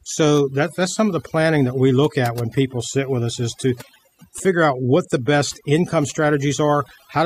So that, that's some of the planning that we look at when people sit with us is to figure out what the best income strategies are, how